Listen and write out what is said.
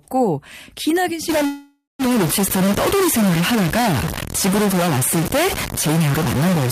없었고 기나긴 시간 동안 로체스터는 떠돌이 생활을 하다가 집으로 돌아왔을 때 제인 에어를 만난 거였어요. 야,